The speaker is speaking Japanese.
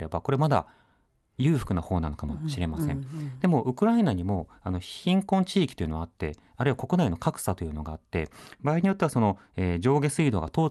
れば、これまだ裕福な方なのかもしれません。でも、ウクライナにも、あの、貧困地域というのはあって、あるいは国内の格差というのがあって、場合によってはその、えー、上下水道が通っ